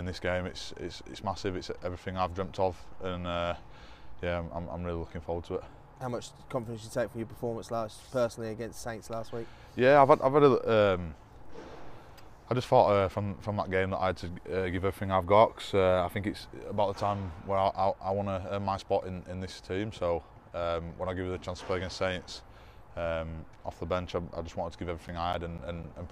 in this game, it's, it's, it's massive. It's everything I've dreamt of, and uh, yeah, I'm, I'm really looking forward to it. How much confidence you take from your performance last, personally against Saints last week? Yeah, I've had, I've had a, um, I just thought uh, from from that game that I had to uh, give everything I've got. Cause, uh, I think it's about the time where I, I, I want to earn my spot in, in this team. So um, when I give you the chance to play against Saints, um, off the bench, I, I, just wanted to give everything I had and, and, and